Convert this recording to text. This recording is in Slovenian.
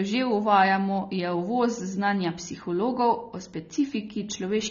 že uvajamo je uvoz znanja psihologov o specifiki človeških